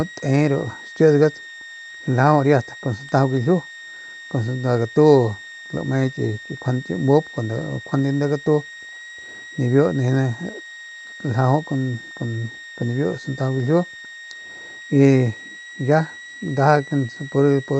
te ru xkidgat ljajau riat kun santajau galjiu kun nda gatu lame njuande nda ki mup njuande nda gatu nibiu nijiy ljajau biu santajau galjiu y ya ndaja pur